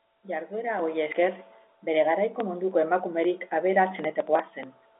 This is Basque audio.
Jarduera hauei esker, bere garaiko munduko emakumerik aberatsenetakoa zen.